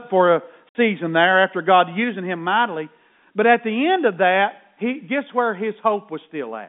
for a season there after God using him mightily. But at the end of that, he guess where his hope was still at?